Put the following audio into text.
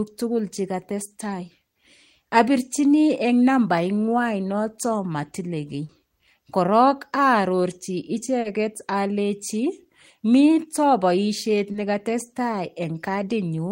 tugul chekatestai apirchini eng' nambaing'wai noto matilin kii korok aarorchi icheget alechi mito boishet nekotestai eng' kadinyu